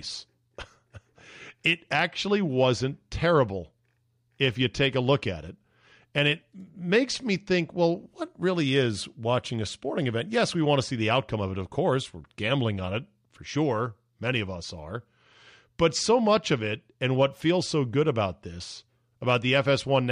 race. it actually wasn't terrible if you take a look at it. And it makes me think, well, what really is watching a sporting event? Yes, we want to see the outcome of it, of course. We're gambling on it for sure. Many of us are. But so much of it, and what feels so good about this, about the FS1